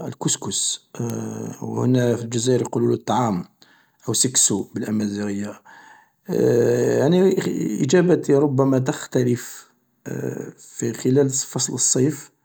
الكسكس و هنا في الجزائر يقولولو الطعام أو سكسو بالأمازيغية يعني إجابتي ربما تختلف في خلال فصل الصيف